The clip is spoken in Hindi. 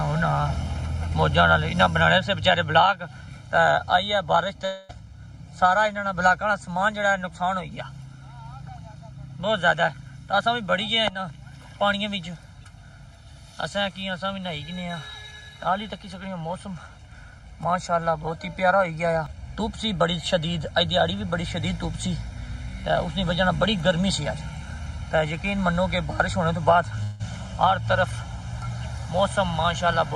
नहाओ ना मौजा इन्हें बनाने से बेचारे ब्लाक तो आई है बारिश सारा इन्होंने ब्लाक का समान जरा नुकसान हो गया बहुत ज़्यादा तो असा भी बड़ी गए इन्हों पानियों बिच असें कि असा भी नहाई गए हाल ही तक सकने मौसम माशाला बहुत ही प्यारा हो गया धूप सी बड़ी शदीद अड़ी दिहाड़ी भी बड़ी शदीद धूप सी उसकी वजह ना बड़ी गर्मी सी अज तो यकीन मनो कि बारिश होने तो बाद हर तरफ मौसम माशाल्लाह